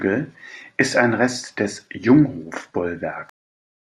Hügel, ist ein Rest des "Junghof-Bollwerks"